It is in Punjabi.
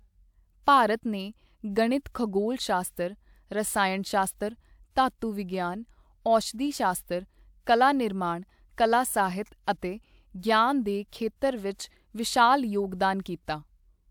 ਭਾਰਤ ਨੇ ਗਣਿਤ ਖਗੋਲ ਸ਼ਾਸਤਰ ਰਸਾਇਣ ਸ਼ਾਸਤਰ ਧਾਤੂ ਵਿਗਿਆਨ ਔਸ਼ਧੀ ਸ਼ਾਸਤਰ ਕਲਾ ਨਿਰਮਾਣ ਕਲਾ ਸਾਹਿਤ ਅਤੇ ਗਿਆਨ ਦੇ ਖੇਤਰ ਵਿਚ ਵਿਸ਼ਾਲ ਯੋਗਦਾਨ ਕੀਤਾ।